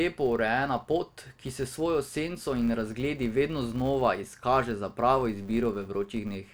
lepo urejena pot, ki se s svojo senco in razgledi vedno znova izkaže za pravo izbiro v vročih dneh.